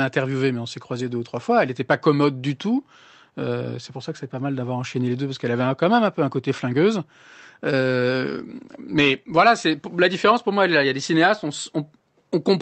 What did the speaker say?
interviewé, mais on s'est croisé deux ou trois fois, elle n'était pas commode du tout. Euh, c'est pour ça que c'est pas mal d'avoir enchaîné les deux, parce qu'elle avait un, quand même un peu un côté flingueuse. Euh, mais voilà, c'est la différence pour moi. Il y a des cinéastes, on, on, comprend